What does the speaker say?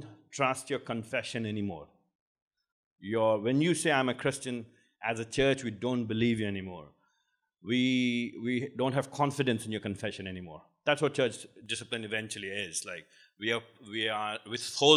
trust your confession anymore your when you say i'm a christian as a church we don't believe you anymore we we don't have confidence in your confession anymore that's what church discipline eventually is like we are we are withholding